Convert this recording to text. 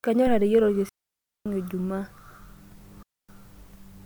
Kanyorr ateyiara olkiseri enkolong' ejumaa.